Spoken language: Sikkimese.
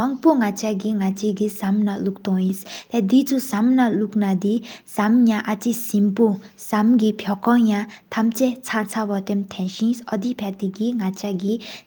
དི་ཆུ་ཆུ་མང་པོ་ནག་ཆ་གི་ནག་ཅི་གི། བསམ་ནང་བློག་ཏོ་ཡིན། ཐེ་ཆུ་བསམ་ན་ལུགས་ན་དི་བསམ་མ་ཨ་ཆིག་ཆི། སེམས་པོ་བསམ་གི་ཕ་ཀོ་ཡ་ཐམ་ཆ། ཆང་ཆང་ཕོ་ཐེམ་ཐེན་སེ་ཡིན། ཨོ་དེ་ཕ་ཏེ་གི་ནག་ཅ་པོ་གི་དོ་ཁག་དི་ཆུ།